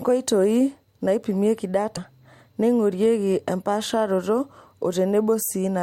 Nkoitoi, naipimieki data ,neingorieki empaasharoto oo tenebo sii